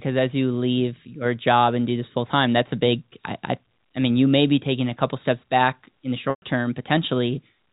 because as you leave your job and do this full time that's a big I, I i mean you may be taking a couple steps back in the short term potentially